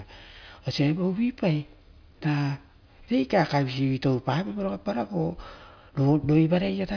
Osia evoa uvapa ra reikaekae visive toupave vorogapao roivanaia